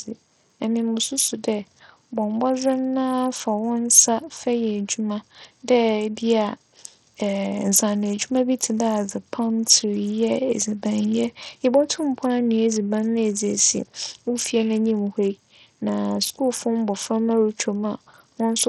dze, emi mususu dɛ, bͻ mbͻdzen na fa wo nsa yɛ edwuma dɛ ebia nsaano edwuma bi tse dɛ adzepam, tsiryɛ, edzibanyɛ. Ibotum mpo anoa edziban na edze esi wo fie n'enyim hͻ yi na skuulfo mboframba rutwa mu a, hͻn so